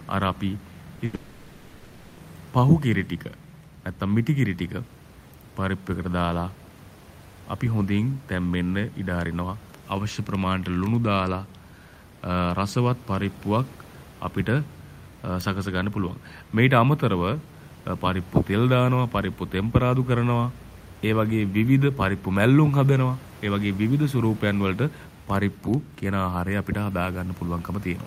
අර අපි ඉතුරු පහු කිරි ටික නැත්තම් මිටි කිරි ටික පරිප්පු එකට දාලා අපි හොඳින් තැම්බෙන්න ඉඩ අරිනවා. අවශ්‍ය ප්‍රමාණයට ලුණු දාලා රසවත් පරිප්පුවක් අපිට සකසගන්න පුළුවන්. මීට අමතරව පරිප්පු තෙල් දානවා. පරිප්පු තෙම්පරාදු කරනවා. ඒ වගේ විවිධ පරිප්පු මැල්ලුම් හදනවා. ඒ වගේ විවිධ ස්වරූපයන් වලට පරිප්පු කියන ආහාරය අපිට හදාගන්න පුළුවන්කම තියෙනවා.